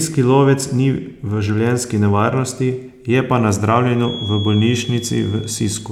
lovec ni v življenjski nevarnosti, je pa na zdravljenju v bolnišnici v Sisku.